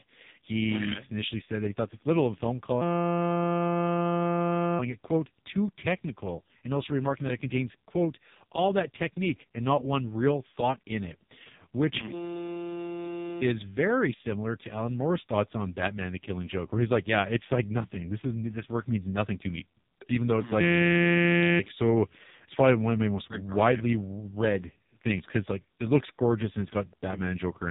He okay. initially said that he thought little of the film, calling it quote too technical, and also remarking that it contains quote all that technique and not one real thought in it which mm. is very similar to Alan Moore's thoughts on Batman: The Killing Joke, where he's like, "Yeah, it's like nothing. This is this work means nothing to me, even though it's mm. like so. It's probably one of my most Red widely read things because like it looks gorgeous and it's got Batman and Joker